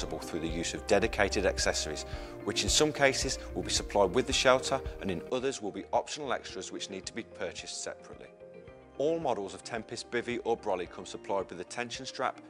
through the use of dedicated accessories, which in some cases will be supplied with the shelter and in others will be optional extras which need to be purchased separately. All models of Tempest Bivy or Brolly come supplied with a tension strap,